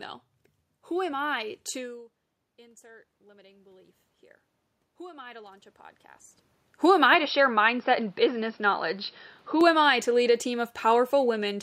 though. Who am I to insert limiting belief here? Who am I to launch a podcast? Who am I to share mindset and business knowledge? Who am I to lead a team of powerful women